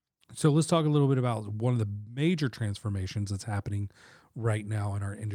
So let's talk a little bit about one of the major transformations that's happening right now in our